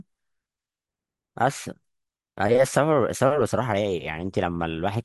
بس هي السبب السبب بصراحة رايق يعني انت لما الواحد